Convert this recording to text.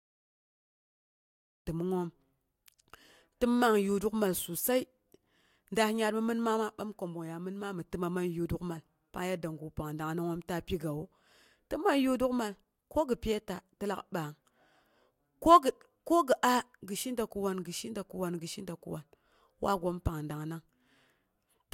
hapyi mukmin a kin təmongngom tɨman yaruk'mal susai daah yaat mɨ mɨnma maa ɓam ko ɓung ya mɨn ma mi təma man yurukmal pang yaddagu pang dangnangngoom ta pi gawu. Ti man yurukmal ko gi pyəita ti lak ɓang'ng. Ko gi a gi shida kowan gi shida ko wan, waagoom pang dangnang